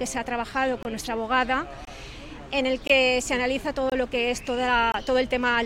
que se ha trabajado con nuestra abogada, en el que se analiza todo lo que es todo el tema